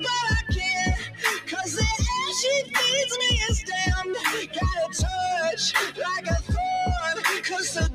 but I can't Cause the air she feeds me is damned Got a touch like a thorn Cause the